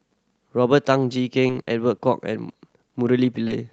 Robert Tan Jee Keng Edwin Koek and Murali Pillai